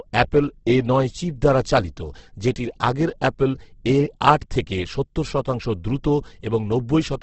Apple A নয় chip দ্বারা চালিত, যেটির আগের অ্যাপল এ আট থেকে সত্তর শতাংশ দ্রুত এবং নব্বই